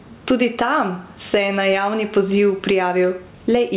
Tudi tam se je na javni poziv prijavil le